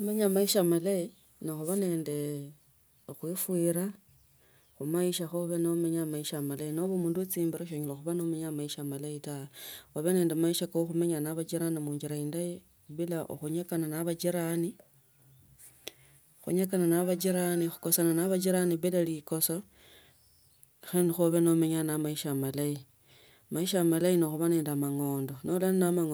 Nowenya maisha malayi ne khuifuria nekhubaa nende khuifiria khu maisha kho ni ba onyola khumenya maisha malayi no obane chumbiro sonyala khumenya maisha malayi tawe obe nende maisha ka khumenya nende abandu khunjira indayi bila ukhunyekana ne abajirani khungekana na abajirani nekhukosana na abajirani bila likoso kho ubee nomenya maisha malayi maisha malayi ni khuba nende amang’onda nolali nende amang’onda